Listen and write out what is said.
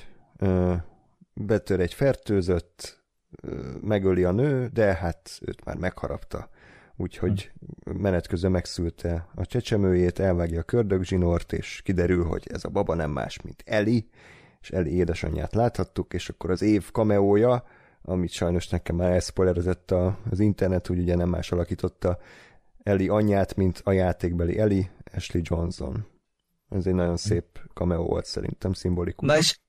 betör egy fertőzött, megöli a nő, de hát őt már megharapta. Úgyhogy menet közben megszülte a csecsemőjét, elvágja a kördögzsinort, és kiderül, hogy ez a baba nem más, mint Eli, és Eli édesanyját láthattuk, és akkor az év kameója, amit sajnos nekem már elszpoilerezett az internet, hogy ugye nem más alakította Eli anyját, mint a játékbeli Eli, Ashley Johnson. Ez egy nagyon szép cameo volt szerintem, szimbolikus. Na és